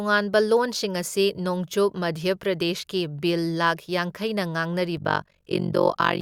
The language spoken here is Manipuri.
ꯇꯣꯉꯥꯟꯕ ꯂꯣꯟꯁꯤꯡ ꯑꯁꯤ ꯅꯣꯡꯆꯨꯞ ꯃꯙ꯭ꯌ ꯄ꯭ꯔꯗꯦꯁꯀꯤ ꯚꯤꯜ ꯂꯥꯈ ꯌꯥꯡꯈꯩꯅ ꯉꯥꯡꯅꯔꯤꯕ ꯏꯟꯗꯣ